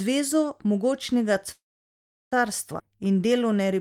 Zvezo mogočnega carstva in delovne